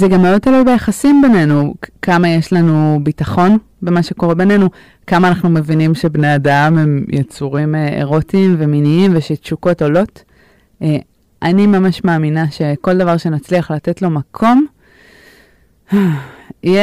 זה גם מאוד תלוי ביחסים בינינו, כמה יש לנו ביטחון במה שקורה בינינו. כמה אנחנו מבינים שבני אדם הם יצורים אה, אירוטיים ומיניים ושתשוקות עולות. אה, אני ממש מאמינה שכל דבר שנצליח לתת לו מקום,